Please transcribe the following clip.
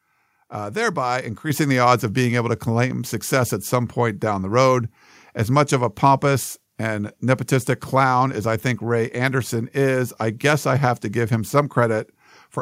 uh, thereby increasing the odds of being able to claim success at some point down the road. As much of a pompous and nepotistic clown as I think Ray Anderson is, I guess I have to give him some credit for